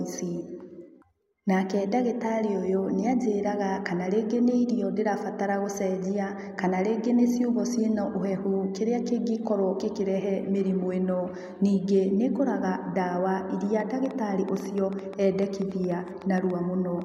ici. Nake ndagĩtarĩ ũyũ nĩanjĩraga kana rĩngĩ nĩ irio ndĩrabatara gũcenjia, kana rĩngĩ nĩ ciugũ ciĩna ũhehu, kĩrĩa kĩngĩkorwo gĩkĩrehe mĩrimũ ĩno, ningĩ nĩngũraga ndawa iri ndagĩtarĩ ũcio endekithia narua mũno.